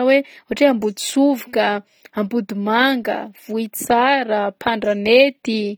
hoe: ohatra hoe Ambodisovika, Ambodimanga, Vohitsara, Ampandramety,